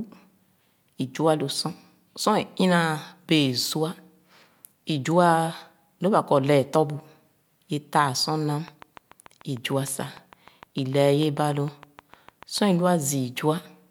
I zua lo sor, sor é inaa bēē zha, i zaa lōō ba kɔ lɛɛ tɔ bu, ye taa sor nam, i zua sah, i lɛɛ ye ba lōō. Sor élua zii zua,